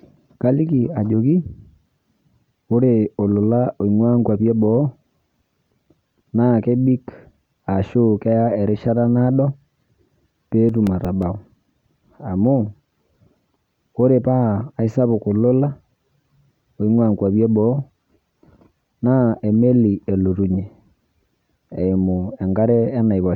Kaliki ajoki ore olola oing'uaa nkuapi eboo naa kebik ashuu keya erishata naado peetum atabau amu kore paa aisapuk olola oing'uaa nkuapi eboo naa emeli elotunye eimu enkare enaiposha.